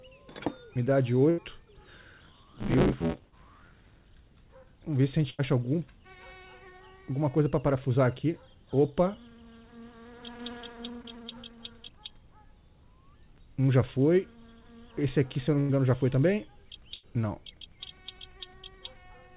Umidade 8. Beautiful. Vamos ver se a gente acha algum alguma coisa para parafusar aqui. Opa. Um já foi. Esse aqui, se eu não me engano, já foi também. Não.